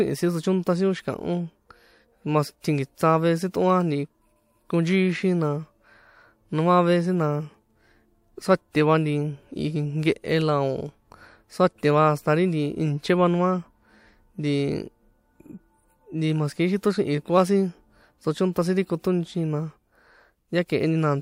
sin tsochónta sin, ó xi̱kaho más tjinki̱tsa avece tꞌoan ti konchíxin na, noma avece na suàte va ti nkehe la o̱ suàte va hasta ri nti ìnché va, noma ti ti más que éxi toxrihin koa sin tsochónta sin ti kotónchi na, ya ke e ni na